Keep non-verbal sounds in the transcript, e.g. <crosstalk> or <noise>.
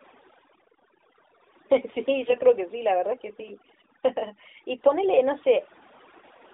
<laughs> Sí, yo creo que sí, la verdad es que sí. <laughs> Y ponele, no sé,